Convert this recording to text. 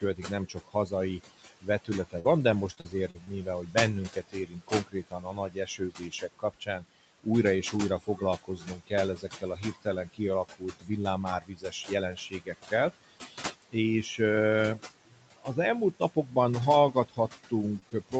követik, nem csak hazai vetülete van, de most azért, mivel hogy bennünket érint konkrétan a nagy esőzések kapcsán, újra és újra foglalkoznunk kell ezekkel a hirtelen kialakult villámárvizes jelenségekkel és az elmúlt napokban hallgathattunk pro és